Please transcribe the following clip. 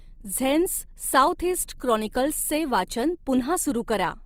झेन्स southeast क्रॉनिकल्सचे वाचन पुन्हा सुरु करा